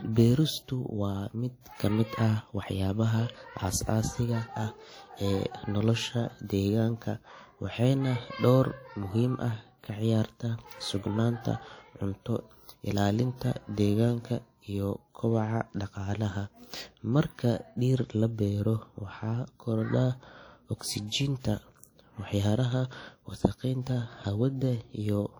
Dhir-beeristu waa mid ka mid ah waxyaabaha aasaasiga ah ee nolosha iyo deegaanka, waxayna door muhiim ah ka ciyaartaa sugnaanta cunto, ilaalinta deegaanka, iyo kobaca dhaqaalaha. Marka dhir la beero, waxaa korodha oksijiinta, waxaa yaraada wasakheynta hawada,